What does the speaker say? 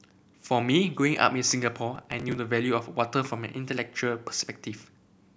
for me Growing Up in Singapore I knew the value of water from an intellectual perspective